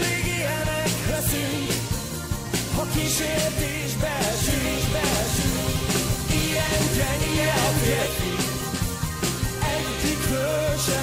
kísértésbe esünk Ilyen gyenge a férfi